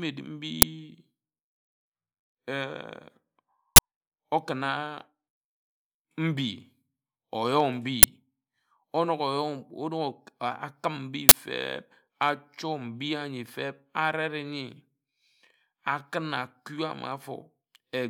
edim mbi kpe okińa mbi óyo mbi onók óyo onōk akim mbi feb achor mbi ányi feb arere ńyi akiń akū ama áfo